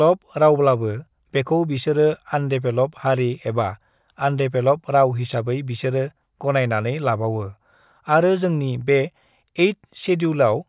(Developed) रावब्लाबो बेखौ बिसोरो आनडेभेल'प (Undeveloped) हारि एबा आनडेभेल'प (Undeveloped) राव हिसाबै बिसोरो गनायनानै लाबावो आरो जोंनि बे एइट (Eight) सेड्युलआव